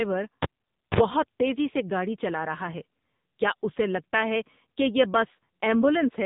Driver بہت تیزی سے گاڑی چلا رہا ہے۔ کیا اسے لگتا ہے کہ یہ بس ایمبولینس ہے؟